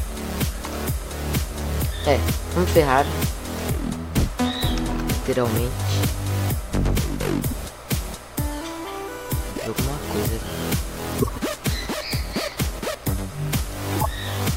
É, vamos ferrar. Literalmente. Tem alguma coisa aqui.